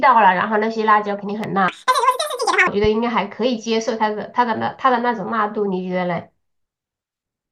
到了，然后那些辣椒肯定很辣。但是如果是正式季节的话，我觉得应该还可以接受它的它的那它的那种辣度，你觉得嘞？